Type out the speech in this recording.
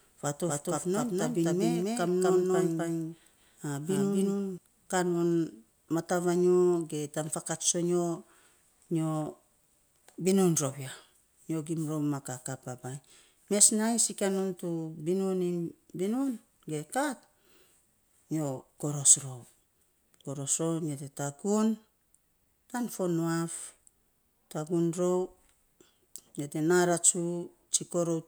fatouf. Kap non, tabin mee kaa minon painy binun kaa non mata vanyo ge tan fakats tsonyo, nyo binun rou ya. Gim rou ma kakaa babainy, nainy sikia non ta binun iny kat, nyo goros rou, goros rou nyo te tagun tan fo nuaf, tagun rou, nyo te na ratsu tsiko rou